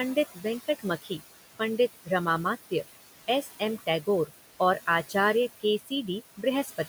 पंडित Venkatamakhi, Pandit Ramamatya, S M Tagore और Acharya K C D Brihaspati.